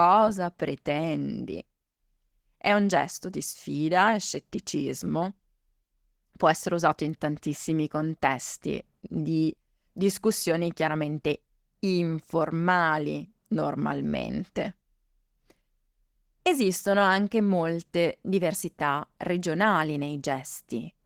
cosa pretendi. È un gesto di sfida e scetticismo. Può essere usato in tantissimi contesti di discussioni chiaramente informali normalmente. Esistono anche molte diversità regionali nei gesti